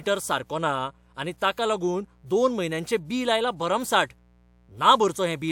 Metre सारको ना आनी ताका लागून दोन म्हयन्यांचें बील आयलां भरमसाट. ना भरचों हें बिल